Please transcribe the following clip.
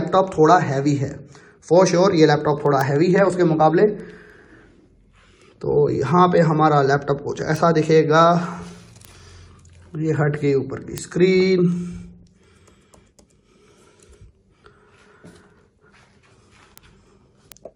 laptop थोड़ा heavy है for sure ये लैपटॉप थोड़ा हैवी है उसके मुकाबले तो यहाँ पे हमारा लैपटॉप कुछ ऐसा दिखेगा ये हट के ऊपर की स्क्रीन